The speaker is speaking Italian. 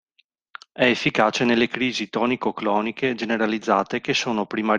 È efficace nelle crisi tonico-cloniche generalizzate che sono